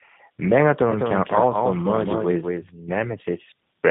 Megatron can also merge with Nemesis